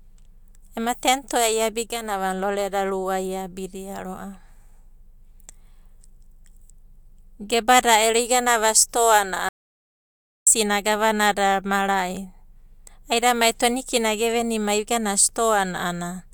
Ema ten toea iabi iganava a'ana lole da rua iabidia ro'ava. Gebada ero iganava stoa na raisi na gavanada mara'i. Aidamaida tueni kina gevenimai igava stoa na a'ana